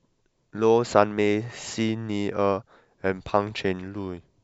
Low Sanmay Xi Ni Er and Pan Cheng Lui